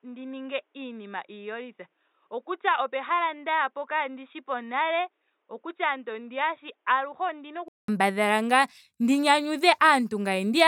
oku ninga iinima iiyolitha. Okutya opehala nda yapo kaashipo nale. okutya aantu ondiya shi. aluhe ondina oku kambadhala ngaa ndi yolithe aantu ngame ndiya